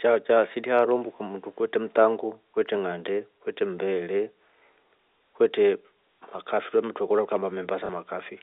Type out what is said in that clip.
Chao cha asilihaa rombo kwetre mtango. kwetre umberee. kwetre makafi two twekora tuka amba memba sa makafi.